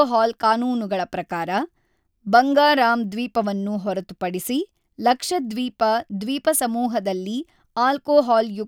alcohol ಕಾನೂನುಗಳ ಪ್ರಕಾರ, ಬಂಗಾರಾಮ್ ದ್ವೀಪವನ್ನು ಹೊರತುಪಡಿಸಿ ಲಕ್ಷದ್ವೀಪ ದ್ವೀಪಸಮೂಹದಲ್ಲಿ ಆಲ್ಕೊಹಾಲ್